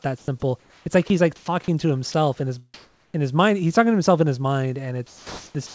that simple. It's like he's like talking to himself in his in his mind. He's talking to himself in his mind, and it's just this